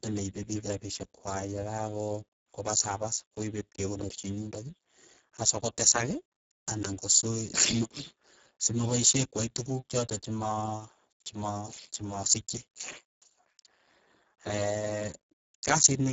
le ipe piik rapishek kwai yakako pas a pas, koipe ipkekonorchi ing' yundok, asokotesak anan kosiu sima simapaishe kwai tukuk chotok chemo chemo chemosikchi, kasit